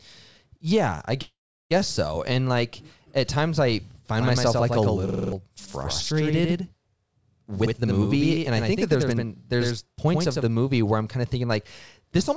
Yeah, I guess so. And like at times I find myself like a little frustrated with the movie and i think that there's been there's points of the movie where i'm kind of thinking like this